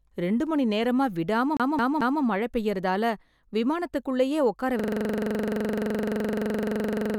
ரெண்டு மணி நேரமா விடாம மழை பெய்யறதால, விமானத்துக்குள்ளயே உக்கார